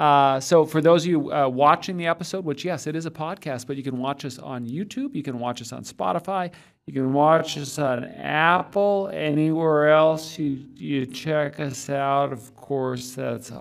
uh, so, for those of you uh, watching the episode, which yes, it is a podcast, but you can watch us on YouTube, you can watch us on Spotify, you can watch us on Apple, anywhere else you, you check us out. Of course, that's